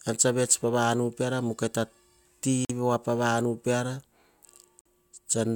vanu nu peara.